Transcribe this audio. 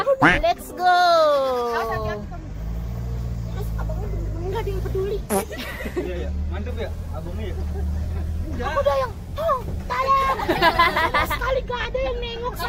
Let's go. Terus abangnya enggak ada yang peduli. Iya ya, mantep ya abangnya ya. Aku udah yang, oh, tolong. Sekali nggak ada yang nengok